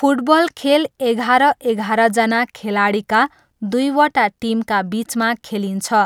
Football खेल एघार एघारजना खेलाडीका दुईवटा टिमका बिचमा खेलिन्छ।